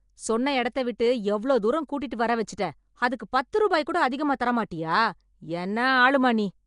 சொன்ன எடத்த விட்டு எவ்ளோ தூரம் கூட்டிட்டு வர வச்சுட்ட, அதுக்கு பத்து ருபாய் கூட அதிகமா தர மாட்டியா, என்ன ஆளும்மா நீ?